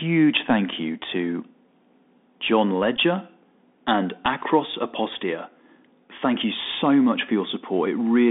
huge thank you to John Ledger, and Akros Apostia. Thank you so much for your support. It really